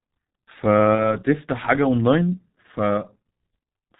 فتفتح حاجه اونلاين في